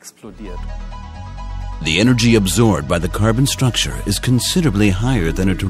The energy absorbed by the carbon structure is considerably higher than a